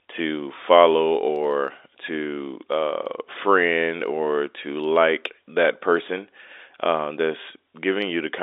to follow or to uh, friend or to like that person uh, that's giving you the